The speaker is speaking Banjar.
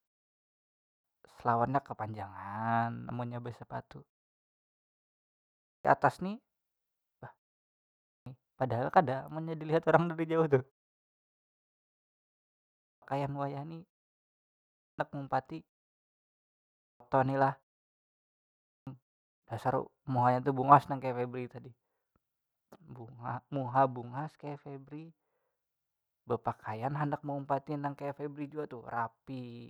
selawarnya kepanjangan amunnya besepatu atas ni lah ni, padahal kada amunnya dilihat urang dari jauh tu bepakaian wayahni handak meumpati foto ni lah dasar muhanya tu bungas nang kaya febry tadi muha bungas kaya febry bepakaian handak meumpati nag kaya febry jua tuh rapi